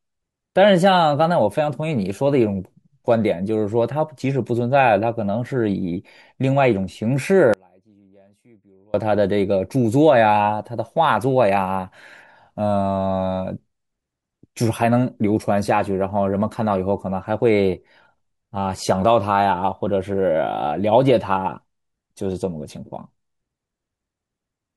但是像刚才我非常同意你说的一种观点，就是说它即使不存在，它可能是以另外一种形式说它的这个著作呀，它的画作呀，呃，就是还能流传下去，然后人们看到以后可能还会啊、想到它呀，或者是、呃了解它，就是这么个情况。